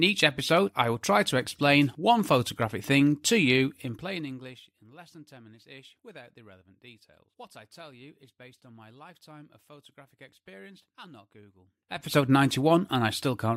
each episode, I will try to explain one photographic thing to you in plain English in less than 10 minutes ish without the relevant details. What I tell you is based on my lifetime of photographic experience and not Google. Episode 91, and I still can't